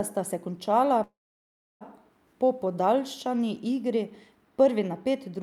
sta se končala po podaljšani igri, prvi na pet,